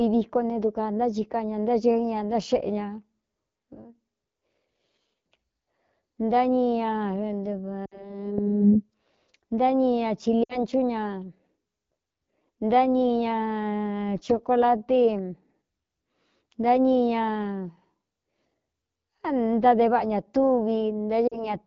viko ne duka ntáchika ña ntáɨɨ ña ntáxeꞌe ña ntáñi ñ ntáñi ña chilianchú ña ntáñi ña chocolate ntáñi ñantáde váꞌa ñā túvi ntáɨɨn